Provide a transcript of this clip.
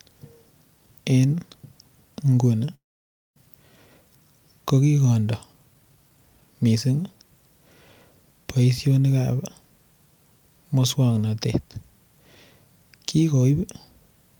en inguni kokikondo missing' boisiokab muswoknotet kikoib